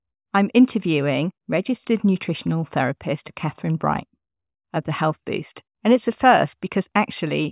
I'm interviewing registered nutritional therapist Catherine Bright of the Health Boost. And it's a first because actually